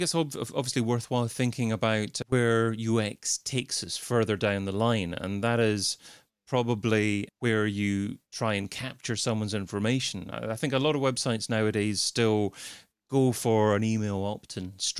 it's obviously worthwhile thinking about where UX takes us further down the line, and that is probably where you try and capture someone's information. I think a lot of websites nowadays still go for an email opt-in straight